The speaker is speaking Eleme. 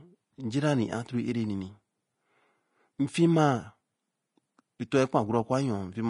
eje re ēar toro ēar nni, mm fima becton ekpa oguro ku yōo